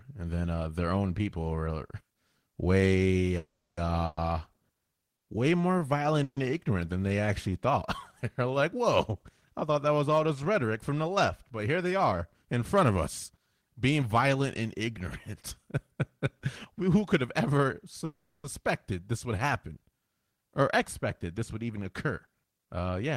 and then uh, their own people were way uh, way more violent and ignorant than they actually thought. They're like, whoa. I thought that was all just rhetoric from the left, but here they are in front of us being violent and ignorant. who could have ever suspected this would happen? or expected this would even occur. Uh, yeah,